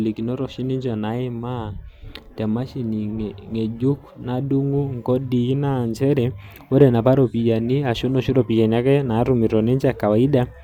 igolikinot oshi ninche naimaa temashini ngejuk nadungu inkodii naa nchere. Wore inapa ropiyiani ashu inoshi ropiyani ake naatumito ninche kawaida,